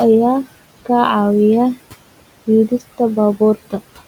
ayaa ka caawiya jiidista baabuurta.